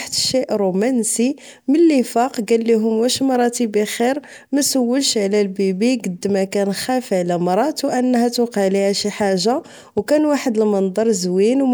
الشيء رومانسي ملي فاق ݣليهوم واش مراتي بخير مسولش على البيبي قد ماخاف على مراتو توقع ليها شي حاجة أو كان واحدا المنظر زوين أو